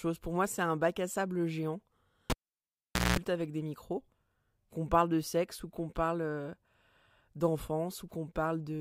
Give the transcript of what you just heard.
choses. Pour moi, c'est un bac à sable géant adultes avec des micros, qu'on parle de sexe ou qu'on parle d'enfance ou qu'on parle